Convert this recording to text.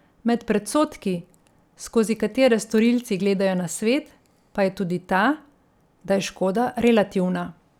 Med predsodki, skozi katere storilci gledajo na svet, pa je tudi ta, da je škoda relativna.